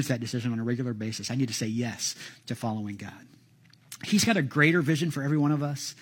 that decision on a regular basis. I need to say yes to following God. He's got a greater vision for every one of us.